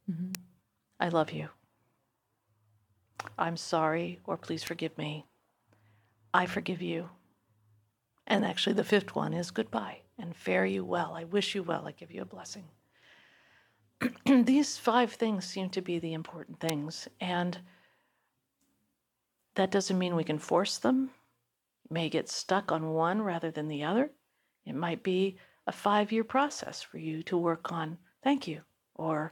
mm-hmm. I love you, I'm sorry, or please forgive me, I forgive you. And actually, the fifth one is goodbye and fare you well. I wish you well. I give you a blessing. these five things seem to be the important things. And that doesn't mean we can force them. You may get stuck on one rather than the other. It might be a five year process for you to work on thank you or